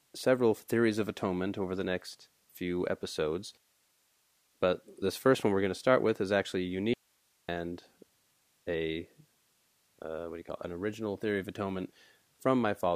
several theories of atonement over the next few episodes. But this first one we're going to start with is actually unique and a uh, what do you call it? an original theory of atonement from my father